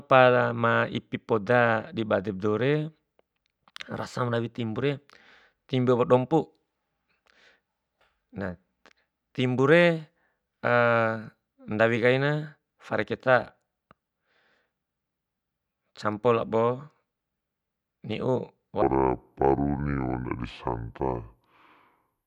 ma ipi poda di bade ba doure rasa ma ndawi timbure, timbu awa dompu. Na, timbure ndawi kaina fare keta, campo labo ni'u, waura paru ni'u ndadi santa,